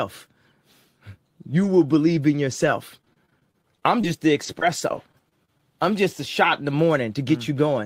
You will believe in yourself. I'm just the espresso. I'm just a shot in the morning to get mm. you going,